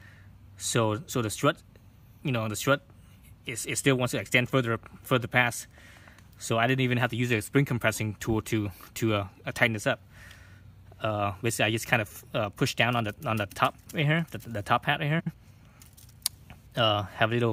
So, so the strut, you know, the strut is, it still wants to extend further, further past. So I didn't even have to use a spring compressing tool to, to uh, tighten this up uh, basically I just kind of uh, push down on the on the top right here, the, the top hat right here. Uh, have a little